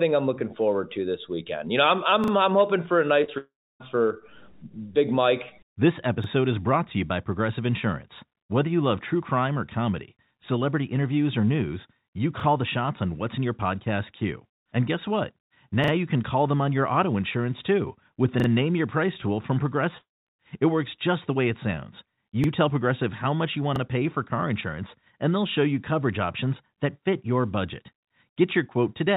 thing I'm I'm looking forward to this weekend. You know, I'm I'm I'm hoping for a nice for Big Mike. This episode is brought to you by Progressive Insurance. Whether you love true crime or comedy, celebrity interviews or news, you call the shots on what's in your podcast queue. And guess what? Now you can call them on your auto insurance too with the Name Your Price tool from Progressive. It works just the way it sounds. You tell Progressive how much you want to pay for car insurance, and they'll show you coverage options that fit your budget. Get your quote today